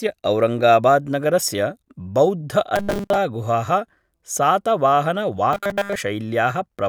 औरङ्गाबाद्नगरस्य बौद्ध अजन्तागुहाः सातवाहनवाकटकशैल्याः